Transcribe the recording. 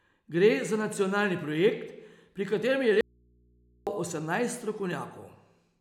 Gre za nacionalni projekt, pri katerem je osemnajst strokovnjakov.